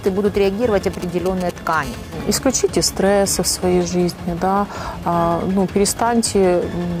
будут реагировать определенные ткани. Исключите стрессы в своей жизни, да, а, ну, перестаньте